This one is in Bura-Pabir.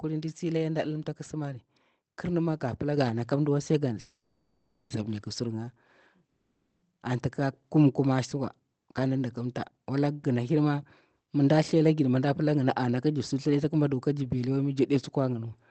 kulin mdi tsi layya nɗa ɗilibta ƙisimari, kulin ma nga pila ka nala mda kirniwa, sai ngi samnya sur nga, anti ka kumkumar tsuwa, kadi ndikimta gina ngini ma, mi nɗa thli a la giri, nɗa pila ngiri ana kan sultali kan veli wami ndaɗe tsukwa na ngini wa,